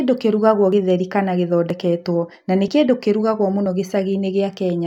kĩndũ kĩrũragwo gĩtheri kana gĩthondeketwo, na nĩ kĩndũ kĩrũragwo mũno gĩcagi-inĩ gĩa Kenya.